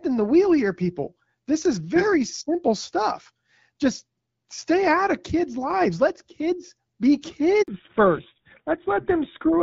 the wheel here, people. This is very simple stuff. Just stay out of kids' lives. Let's kids be kids first. Let's let them screw